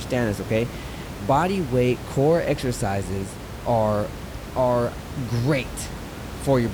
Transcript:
understand this, okay? Body weight core exercises are are great for your